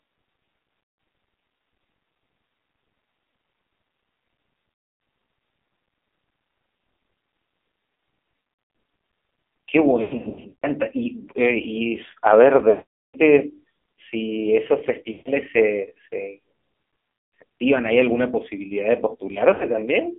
Qué bueno, me encanta. Y, eh, y s- a ver, de repente, si esos festivales se, se activan, ¿hay alguna posibilidad de postularse también?